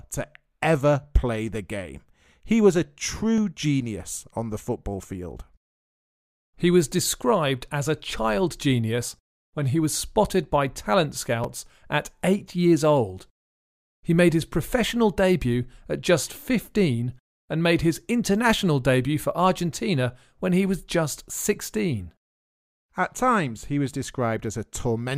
to ever play the game. He was a true genius on the football field. He was described as a child genius when he was spotted by talent scouts at eight years old. He made his professional debut at just 15 and made his international debut for Argentina when he was just 16. At times, he was described as a tormented